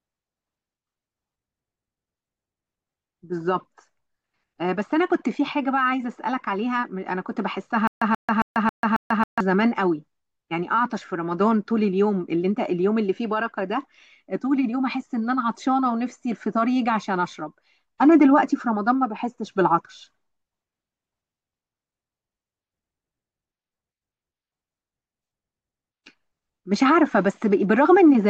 بالظبط آه، بس انا كنت في حاجه بقى عايزه اسالك عليها م- انا كنت بحسها زمان قوي يعني اعطش في رمضان طول اليوم اللي انت اليوم اللي فيه بركه ده آه، طول اليوم احس ان انا عطشانه ونفسي الفطار يجي عشان اشرب انا دلوقتي في رمضان ما بحسش بالعطش مش عارفه بس ب- بالرغم ان